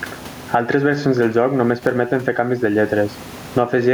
Altres versions del joc només permeten fer canvis de lletres, no afegir-ne